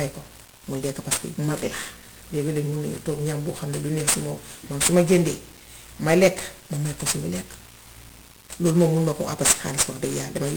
ko muy lekka paska mag la. Léegi-lee mun nañoo togg ñam wo xam ne du neex si moom. Man su ma jëndee, ma lekk ma may ko si mu lekk. Loolu moom mënuma ko paska xaalis wax dëgga yàlla damay